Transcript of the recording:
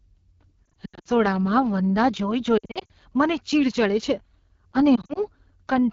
રસોડામાં વંદા જોઈ જોઈને મને ચીડ ચડે છે અને હું